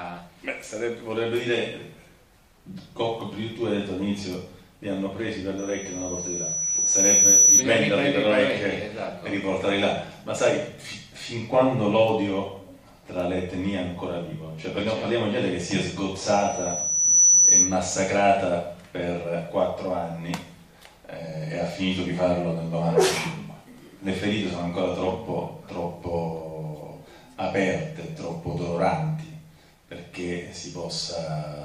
a... Beh, sarebbe, vorrebbe dire, Cocco, prima tu hai detto all'inizio, li hanno presi per le orecchie e non la portati là. Sarebbe riprenderli per le orecchie esatto. e riportarli là. Ma sai, fin quando l'odio tra le etnie ancora viva, cioè perché certo. parliamo di gente che si è sgozzata e massacrata per quattro anni eh, e ha finito di farlo nel 95. Le ferite sono ancora troppo, troppo aperte, troppo doloranti perché si possa...